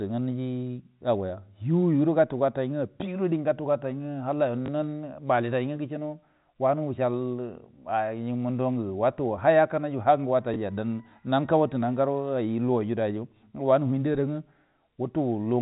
nanga lugge nji goya huuguro gatu gatai afi ngen tenge gatugatai balirai nge she ngeno wanu uchal dai munge watu hai akannai hange wataiya dan nan kowaktu nangero luwaira daiyo wanu findu adai nge utu